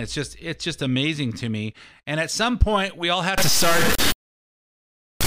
It's just it's just amazing to me. And at some point, we all have to start